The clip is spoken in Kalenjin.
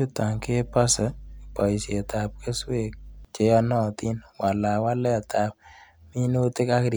kebosen boisietab keswek cheyonotin, walawaletab minutik ak